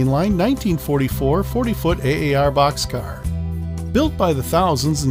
Mainline 1944 40-foot AAR boxcar. Built by the thousands and